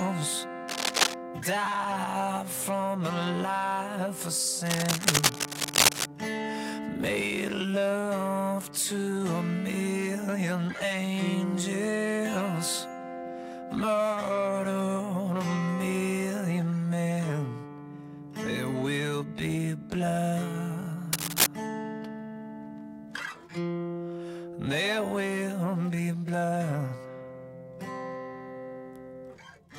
Die from a life of sin Made love to a million angels Murdered a million men There will be blood there will be blood.